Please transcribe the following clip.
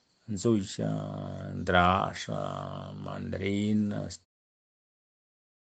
nzuya', ndraxa, mandarina este